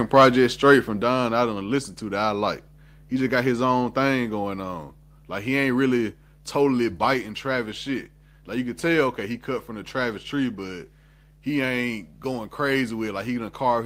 project straight from Don I don't listen to that I like. He just got his own thing going on. Like he ain't really totally biting Travis shit. Like you could tell, okay, he cut from the Travis tree, but he ain't going crazy with it. like he gonna carve